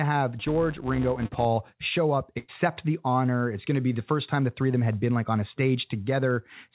to have George, Ringo, and Paul show up, accept the honor. It's going to be the first time the three of them had been like on a stage together